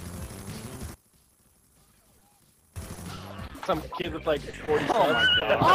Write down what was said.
Some kid with like 40 Oh my god.